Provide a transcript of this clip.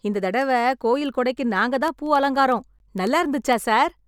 இந்த தடவ கோயில் கொடைக்கு நாங்க தான் பூ அலங்காரம், நல்லா இருந்துச்சா சார்?